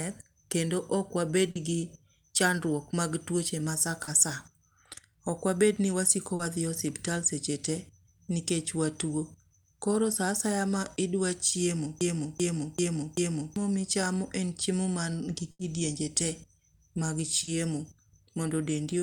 kendo ok wabed gi chandruok mag tuoche ma saa ka saa. Ok wabed ni wasiko wadhi e osiptal seche tee nikech watuo. Koro saa asaya ma idwa chiemo, ni gi kidienje tee mag chiemo mondo dendi